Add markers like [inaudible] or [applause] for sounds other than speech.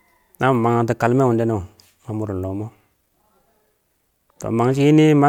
nə mɪ məyəngtʊ kəlmɛ wʊndɛnɔ [noise] ə mʊr lɔmɔ [noise] ɪng mənshɪ mə